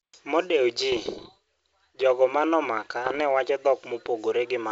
Mo Dewji: Jogo ma nomaka ne wacho dhok mopogore gi